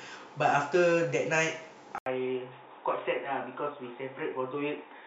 but after that night I quite sad ah because we separate for two weeks